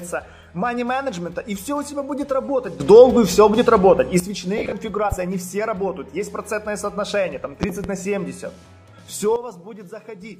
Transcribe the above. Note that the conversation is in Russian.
money management, и все у тебя будет работать, в долгую все будет работать. И свечные конфигурации, они все работают. Есть процентное соотношение, там 30 на 70. Все у вас будет заходить.